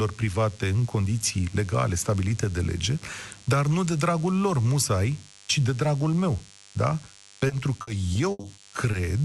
private în condiții legale stabilite de lege, dar nu de dragul lor musai, ci de dragul meu, da? Pentru că eu cred